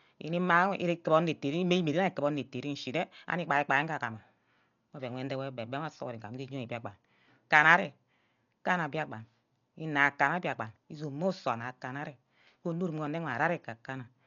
yene ima ewe ette ren kubor idere ishine anug igabi-gbai nje agam, meh oven nduwor abebem awor sughuren eyei mbiakpan izome mmu sor nna akana ari, onuru anewana arear ari ke kakana,